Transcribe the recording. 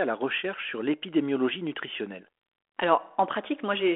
à la recherche sur l'épidémiologie nutritionnelle alors, en pratique, moi, j'ai